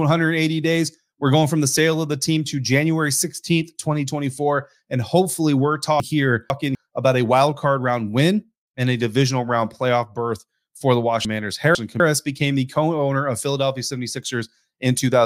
180 days, we're going from the sale of the team to January 16th, 2024. And hopefully, we're talking here about a wild card round win and a divisional round playoff berth for the Washington Commanders. Harris became the co owner of Philadelphia 76ers in